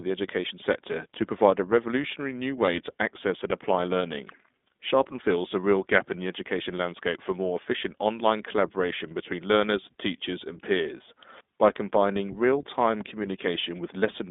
the education sector to provide a revolutionary new way to access and apply learning. Sharpen fills a real gap in the education landscape for more efficient online collaboration between learners, teachers, and peers by combining real time communication with lesson